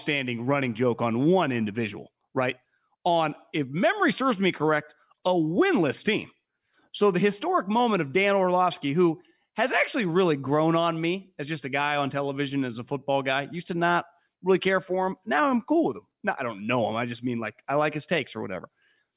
running joke on one individual right? On, if memory serves me correct, a winless team. So the historic moment of Dan Orlovsky, who has actually really grown on me as just a guy on television, as a football guy, used to not really care for him. Now I'm cool with him. No, I don't know him. I just mean like I like his takes or whatever.